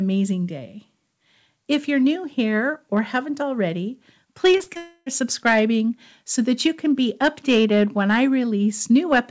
amazing day. If you're new here or haven't already, please subscribing so that you can be updated when I release new